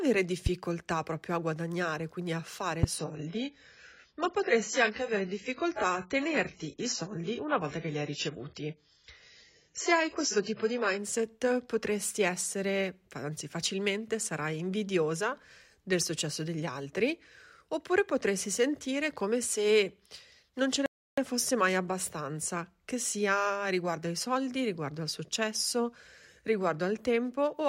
avere difficoltà proprio a guadagnare, quindi a fare soldi, ma potresti anche avere difficoltà a tenerti i soldi una volta che li hai ricevuti. Se hai questo tipo di mindset potresti essere, anzi facilmente sarai invidiosa del successo degli altri, oppure potresti sentire come se non ce ne fosse mai abbastanza che sia riguardo ai soldi, riguardo al successo, riguardo al tempo o